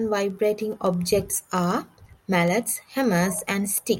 non-vibrating objects are mallets, hammers, and